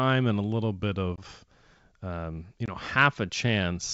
time and a little bit of um, you know half a chance,